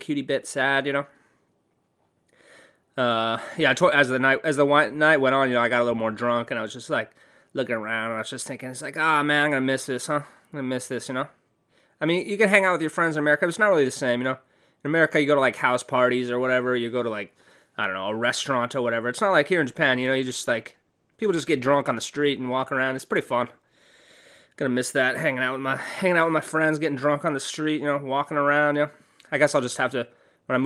cutie bit sad, you know. Uh, yeah, as the night as the night went on, you know, I got a little more drunk, and I was just like looking around, I was just thinking, it's like, ah, oh, man, I'm gonna miss this, huh? I'm gonna miss this, you know. I mean, you can hang out with your friends in America, but it's not really the same, you know. In America, you go to like house parties or whatever. You go to like I don't know a restaurant or whatever. It's not like here in Japan, you know. You just like people just get drunk on the street and walk around. It's pretty fun. Gonna miss that hanging out with my hanging out with my friends, getting drunk on the street, you know, walking around, you know. I guess I'll just have to when I move